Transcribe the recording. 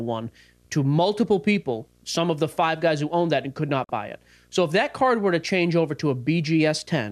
one to multiple people, some of the five guys who owned that and could not buy it. So if that card were to change over to a BGS 10,